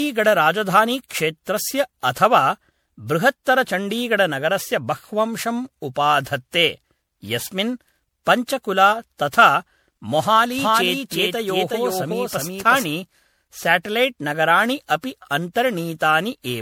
चण्डीगढराजधानीक्षेत्रस्य अथवा बृहत्तरचण्डीगढनगरस्य बह्वंशं उपाधत्ते, यस्मिन् पञ्चकुला तथा मोहाली चेत्येतयोः समीपस्थाणि स्याटेलैट्नगराणि अपि अन्तर्णीतानि